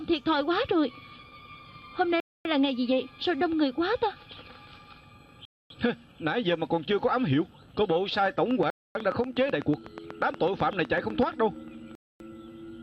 thiệt thòi quá rồi Hôm nay là ngày gì vậy Sao đông người quá ta Nãy giờ mà còn chưa có ám hiệu Cô bộ sai tổng quản đã khống chế đại cuộc Đám tội phạm này chạy không thoát đâu